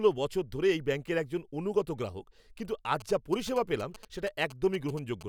বছর ধরে এই ব্যাঙ্কের একজন অনুগত গ্রাহক, কিন্তু আজ যা পরিষেবা পেলাম, সেটা একদমই গ্রহণযোগ্য